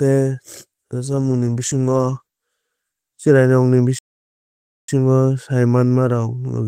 tei rwchapmungni bisingtwi chwrairokni bisingo saimanmarokno logi